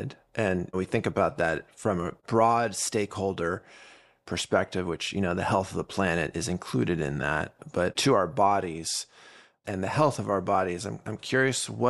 and we think about that from a broad stakeholder perspective, which, you know, the health of the planet is included in that, but to our bodies and the health of our bodies. I'm, I'm curious, what